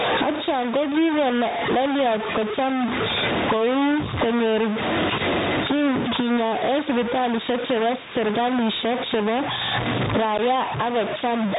Ak choo kigolalyat kocham kocham kout konyor kinyaa ik sipitalishek cheboo sikalishek chebo rayaa ak kocham